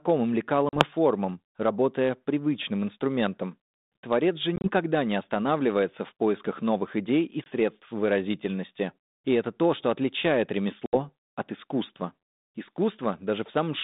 знакомым лекалам и формам, работая привычным инструментом. Творец же никогда не останавливается в поисках новых идей и средств выразительности. И это то, что отличает ремесло от искусства. Искусство, даже в самом